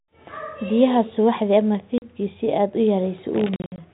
Biyaha subaxdii ama fiidkii si aad u yarayso uumiga.